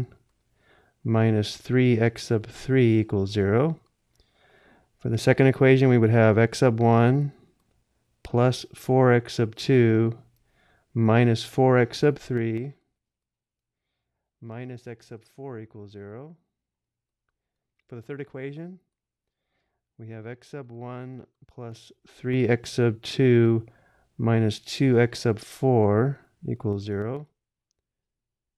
minus 3x sub 3 equals 0. For the second equation, we would have x sub 1 plus 4x sub 2 minus 4x sub 3 minus x sub 4 equals 0. For the third equation, we have x sub 1 plus 3x sub 2 minus 2x sub 4 equals 0.